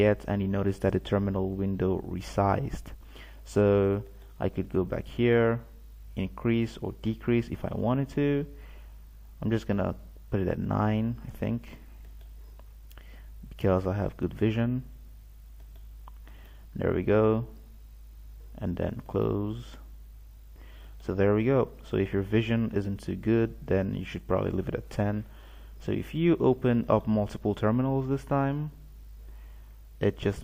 get and you notice that the terminal window resized so I could go back here increase or decrease if I wanted to I'm just gonna put it at 9 I think because I have good vision there we go and then close so there we go so if your vision isn't too good then you should probably leave it at 10 so if you open up multiple terminals this time it just